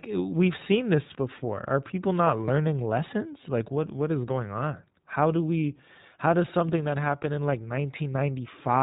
we've seen this before. Are people not learning lessons? Like what what is going on? How do we how does something that happened in like 1995